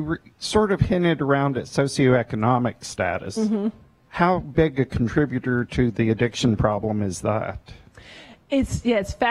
sort of hinted around at socioeconomic status. Mm-hmm. How big a contributor to the addiction problem is that? It's yeah, it's